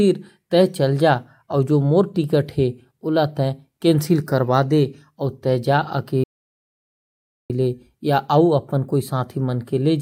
ला ले जा या मोर टिकट ल कैंसिल कर